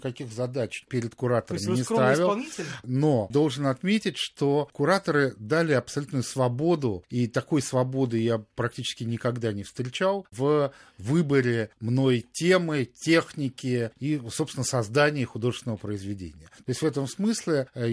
никаких задач перед кураторами не ставил. Но должен отметить, что кураторы дали абсолютную свободу, и такой свободы я практически никогда не встречал, в выборе мной темы, техники и, собственно, создании художественного произведения. То есть в этом смысле э,